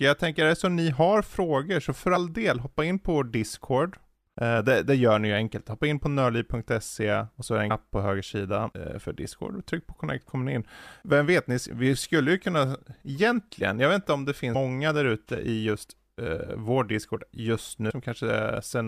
jag tänker, eftersom ni har frågor så för all del hoppa in på vår Discord Eh, det, det, gör ni ju enkelt. Hoppa in på nörli.se och så är det en knapp på höger sida eh, för Discord. Tryck på connect kommer ni in. Vem vet, ni, vi skulle ju kunna egentligen, jag vet inte om det finns många där ute i just eh, vår Discord just nu som kanske är